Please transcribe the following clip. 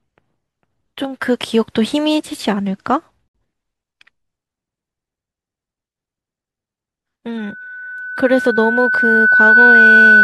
좀 그 기억도 희미해지지 않을까? 음. 그래서 너무 그 과거의